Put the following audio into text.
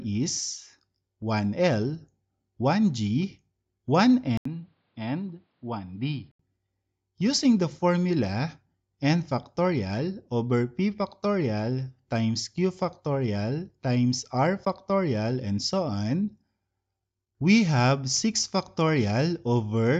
E's, 1L, 1G, 1N, and 1D. Using the formula n factorial over p factorial times q factorial times r factorial and so on, we have 6 factorial over